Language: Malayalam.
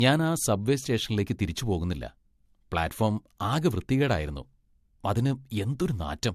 ഞാൻ ആ സബ് വേ സ്റ്റേഷനിലേക്ക് തിരിച്ച് പോകുന്നില്ല. പ്ലാറ്റ്ഫോം ആകെ വൃത്തികേടായിരുന്നു , അതിനു എന്തൊരു നാറ്റം .